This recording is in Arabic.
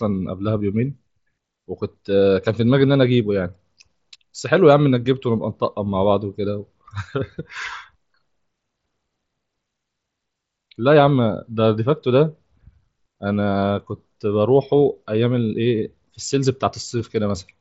اصلا قبلها بيومين وكنت آه، كان في دماغي ان انا اجيبه يعني بس حلو يا عم انك جبته ونبقى نطقم مع بعض وكده لا يا عم ده ديفاكتو ده انا كنت بروحه ايام الايه في السيلز بتاعت الصيف كده مثلا